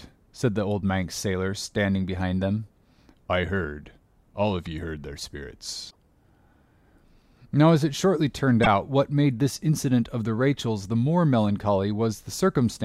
said the old Manx sailor standing behind them. I heard. All of ye heard their spirits. Now, as it shortly turned out, what made this incident of the Rachels the more melancholy was the circumstance